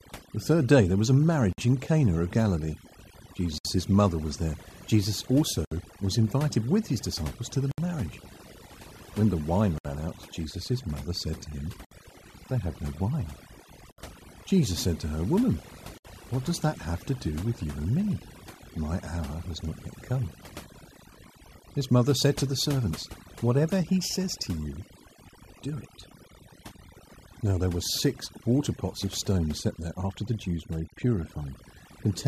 The third day there was a marriage in Cana of Galilee. Jesus' mother was there. Jesus also was invited with his disciples to the marriage. When the wine ran out, Jesus' mother said to him, They have no wine. Jesus said to her, Woman, what does that have to do with you and me? My hour has not yet come. His mother said to the servants, Whatever he says to you, do it. Now there were six water pots of stone set there after the Jews' way of purifying,